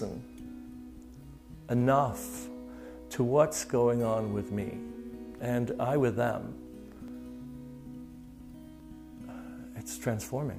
enough to what's going on with me and I with them, it's transforming.